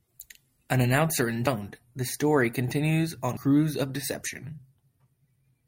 An announcer intoned, The story continues on 'Cruise of Deception.